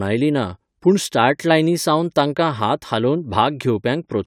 धांवडायली ना, पूण स्टार्ट लायनी सावन तांकां हात हालोवन भाग घेवप्यांक